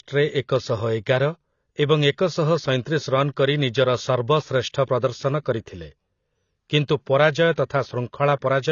ଟେଷ୍ଟରେ ଏକଶହ ଏଗାର ଏବଂ ଏକଶହ ସଇଁତିରିଶ ରନ୍ କରି ନିଜର ସର୍ବଶ୍ରେଷ୍ଠ ପ୍ରଦର୍ଶନ କରିଥିଲେ, କିନ୍ତୁ ପରାଜୟ ତଥା ଶୃଙ୍ଖଳା ପରାଜୟକୁ